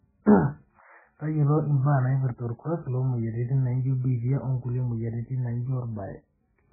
tayiolo imbaa naipirta orkuaak loomweyiaritin naijo biitia onkulie mweyiaritin naijo orbae